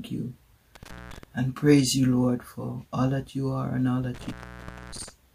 you and praise you, Lord, for all that you are and all that